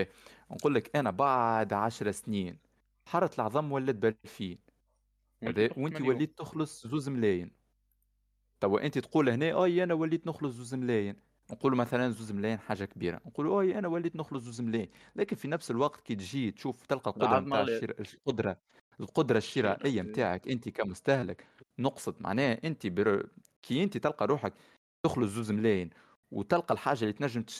نقول لك انا بعد 10 سنين حاره العظم ولات 2000 وانت وليت تخلص زوز ملاين توا انت تقول هنا اي آه، انا وليت نخلص زوز ملاين نقولوا مثلا زوز ملايين حاجه كبيره نقولوا اي آه، انا وليت نخلص زوز ملايين لكن في نفس الوقت كي تجي تشوف تلقى القدره نتاع الشراء القدره القدره الشرائيه نتاعك انت كمستهلك نقصد معناه انت بر... كي انت تلقى روحك تخلص زوز ملايين وتلقى الحاجه اللي تنجم